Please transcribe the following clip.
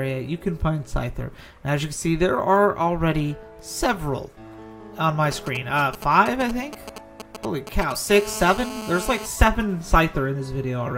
area, you can find Scyther. And as you can see, there are already several on my screen. Uh, five, I think? Holy cow, six, seven? There's like seven Scyther in this video